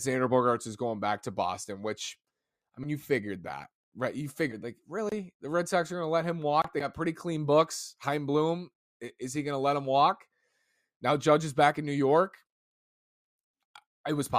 Xander Bogaerts is going back to Boston, which, I mean, you figured that, right? You figured, like, really? The Red Sox are going to let him walk? They got pretty clean books. Chaim Bloom, is he going to let him walk? Now Judge is back in New York. It was